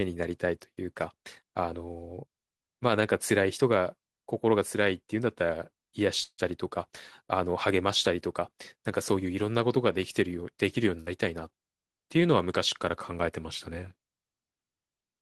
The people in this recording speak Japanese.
けになりたいというか、あのーまあなんか辛い人が、心が辛いっていうんだったら、癒したりとか、あの、励ましたりとか、なんかそういういろんなことができてるよう、できるようになりたいなっていうのは昔から考えてましたね。